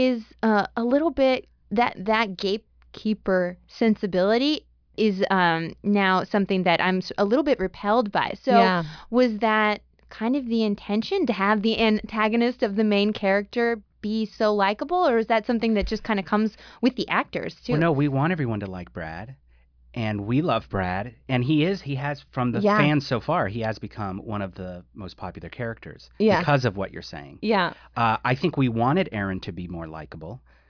is uh, a little bit that that gatekeeper sensibility is um, now something that I'm a little bit repelled by. So, yeah. was that kind of the intention to have the antagonist of the main character be so likable, or is that something that just kind of comes with the actors too? Well, no, we want everyone to like Brad, and we love Brad, and he is he has from the yeah. fans so far he has become one of the most popular characters yeah. because of what you're saying. Yeah, uh, I think we wanted Aaron to be more likable.